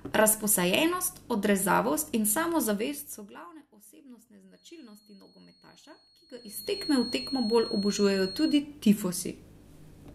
Razposajenost, odrezavost in samozavest so glavne osebnostne značilnosti nogometaša, ki ga iz tekme v tekmo bolj obožujejo tudi tifosi.